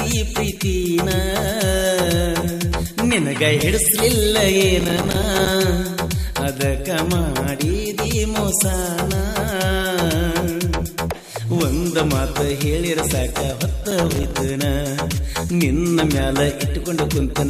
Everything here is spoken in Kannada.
ಪ್ರೀತಿನ ನಿನಗ ಹಿಡಿಸ್ಲಿಲ್ಲ ಏನನ ಅದಕ್ಕ ಮಾಡಿದಿ ಮೋಸಾನ ಒಂದು ಮಾತು ಹೇಳಿರ ಸಾಕ ಹೊತ್ತ ಹೋಯ್ತನ ನಿನ್ನ ಮ್ಯಾಲ ಇಟ್ಟುಕೊಂಡು ಕುಂತನ